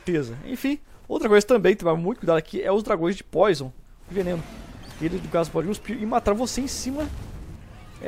certeza. Enfim, outra coisa também que tem que muito cuidado aqui é os dragões de poison, veneno. Ele, no caso, pode cuspir e matar você em cima